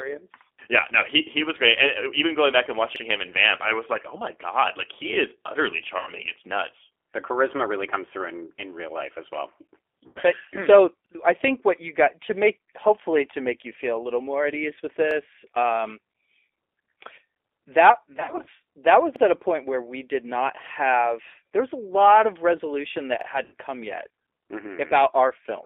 experience. Yeah, no, he he was great. And uh, even going back and watching him in Vamp, I was like, oh my god, like he is utterly charming. It's nuts. The charisma really comes through in in real life as well. But so I think what you got to make hopefully to make you feel a little more at ease with this. Um, that that was that was at a point where we did not have there was a lot of resolution that hadn't come yet mm-hmm. about our film.